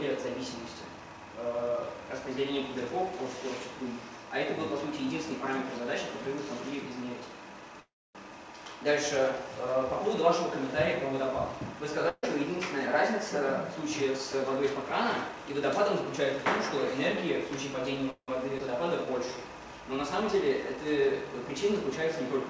зависимости распределения пузырьков от скорости А это был, по сути, единственный параметр задачи, который вы смогли измерить. Дальше, э, по поводу вашего комментария про водопад. Вы сказали, что единственная разница в случае с водой из-под крана и водопадом заключается в том, что энергии в случае падения воды водопада больше. Но на самом деле это э, причина заключается не только в